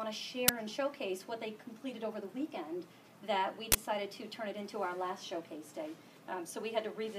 to share and showcase what they completed over the weekend that we decided to turn it into our last showcase day. Um, so we had to revisit